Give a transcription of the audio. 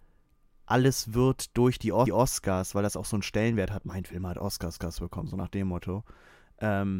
alles wird durch die Oscars, weil das auch so einen Stellenwert hat. Mein Film hat Oscars bekommen, so nach dem Motto. Ähm,